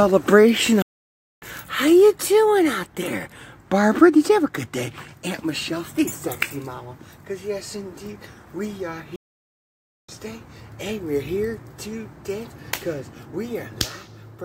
celebration life. How you doing out there? Barbara, did you have a good day? Aunt Michelle, stay sexy, mama. Because yes, indeed, we are stay. And we're here to dance. Because we are live